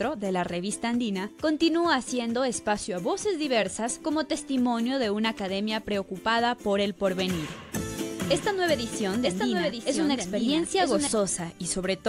de la revista Andina, continúa haciendo espacio a voces diversas como testimonio de una academia preocupada por el porvenir. Esta nueva edición de Andina es una experiencia gozosa y sobre